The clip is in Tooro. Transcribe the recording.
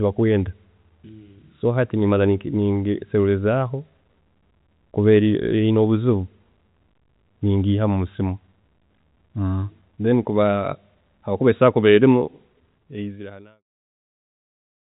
bakwenda. So hati nimbanza nimbiseruriirizaho kuba eyine obuzibu ningihamu musimu then kakuba esobola kuba eyizire ha puroguramu